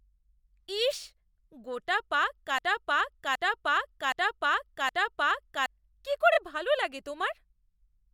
ইস! গোটা পা কাদায় কি করে ভালো লাগে তোমার?